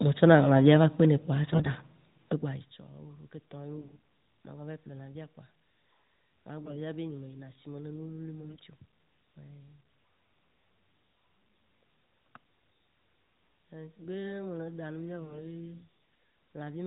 metsɔ lãvia va kpenɛ, kpoa atsɔ ɖa, egba yi tsɔ ye o, ŋketɔ̃ ye o, magba va yi ƒle lãvia kpoa, nye me yina asime ɖe nu wluiwlui mɔwo ŋti o. Sigbe be mele ɖa nu via vɔ ye, lãvi